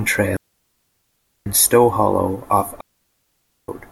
trail in Stowe Hollow off Road.